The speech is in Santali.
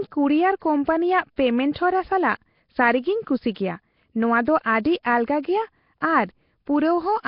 ᱠᱩᱨᱤᱭᱟᱨ ᱠᱳᱢᱯᱟᱱᱤᱭᱟᱜ ᱯᱮᱢᱮᱱᱴ ᱦᱚᱨᱟ ᱥᱟᱞᱟᱜ ᱥᱟᱹᱨᱤᱜᱮᱧ ᱠᱩᱥᱤ ᱜᱮᱭᱟ ᱾ ᱱᱚᱶᱟ ᱫᱚ ᱟᱹᱰᱤ ᱟᱞᱜᱟ ᱜᱮᱭᱟ ᱟᱨ ᱯᱩᱨᱟᱹᱣᱦᱚᱸ